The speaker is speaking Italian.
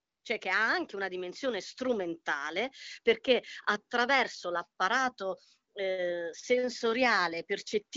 cioè che ha anche una dimensione strumentale, perché attraverso l'apparato eh, sensoriale, percettivo,